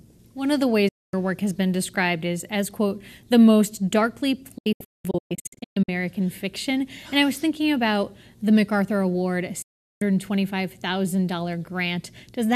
One of the ways your work has been described is as, quote, the most darkly playful voice in American fiction. And I was thinking about the MacArthur Award, $625,000 grant. Does